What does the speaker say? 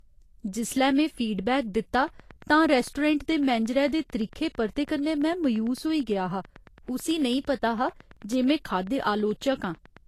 जिसलै में फीडबैक दित्ता तां रौस्टोरैंट दे मैनेजरै दे त्रिक्खे परते कन्नै में मायूस होई गेआ हा। उस्सी नेईं पता हा जे में खाद्य आलोचक आं।